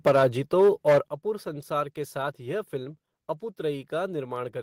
अपराजितो और अपुर संसार के साथ यह फ़िल्म, अपु त्रयी का निर्माण